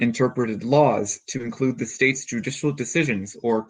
interpreted "laws" to include the states' judicial decisions, or